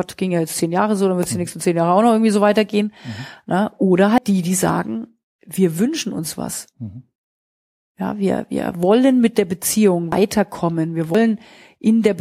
Gott, ging ja jetzt zehn Jahre so, dann wird es die mhm. nächsten zehn Jahre auch noch irgendwie so weitergehen. Mhm. Na, oder halt die, die sagen, wir wünschen uns was. Mhm. Ja, wir, wir wollen mit der Beziehung weiterkommen. Wir wollen in der